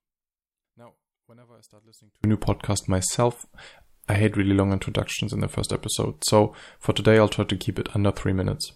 Now, whenever I start listening to a new podcast myself, I hate really long introductions in the first episode, so for today I'll try to keep it under three minutes.